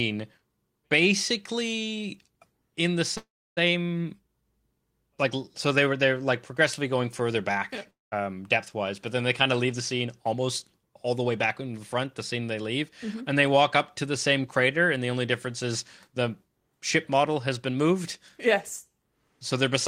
scene basically in the same like so they were they're like progressively going further back yeah. um, depth wise, but then they kind of leave the scene almost all the way back into the front the same they leave, mm-hmm. and they walk up to the same crater, and the only difference is the ship model has been moved. Yes. So they're beside